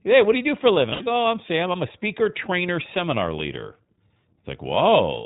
hey, what do you do for a living? I go, oh, I'm Sam. I'm a speaker, trainer, seminar leader. It's like, whoa,